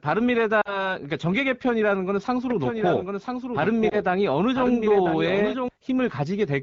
바른미래당 그러니까 정계 개편이라는 거는 상수로 놓고 바른미래당이 어느 정도의 힘을 가지게 될